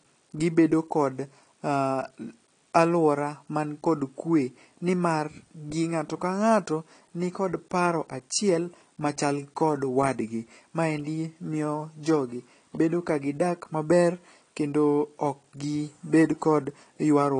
gibedo kod alwora man kod kwe, nimar gi ng'ato ka ng'ato nikod paro achiel machal kod wadgi. Maendi miyo jogi bedo ka gidak maber kendo ok gibed kod ywaruok